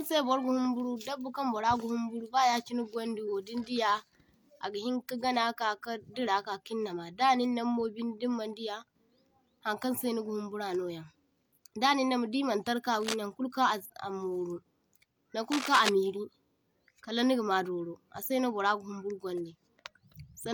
say barga humburu da’bu kam burra ga humburu ba ya chine gwandi’wo din diya agahiŋ ka gana ka kadira kakiŋ nama, da nin namamo biŋday dinmaŋ diya hankan say niga humbura noya, da nin namamo di man tarka wee naŋ kulu kaŋ amoru, naŋ kulu kaŋ a’miri kala niga ma dooro asay no burra ga humburu gwandi.